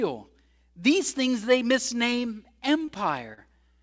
these things they misname empire.